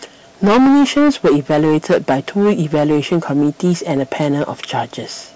nominations were evaluated by two evaluation committees and a panel of judges